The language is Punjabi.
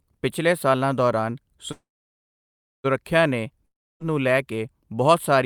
ਪਿਛਲੇ ਸਾਲਾਂ ਦੌਰਾਨ ਸੁਰੱਖਿਆ ਨੇ ਨੂੰ ਲੈ ਕੇ ਬਹੁਤ ਸਾਰੀਆਂ